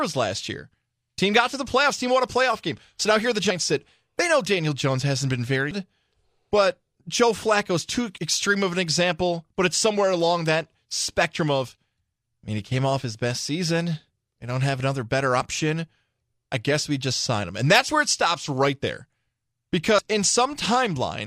was last year. Team got to the playoffs, team won a playoff game. So now here the Giants sit. They know Daniel Jones hasn't been very good, but Joe Flacco's too extreme of an example, but it's somewhere along that spectrum of, I mean, he came off his best season. They don't have another better option. I guess we just sign him. And that's where it stops right there. Because in some timeline,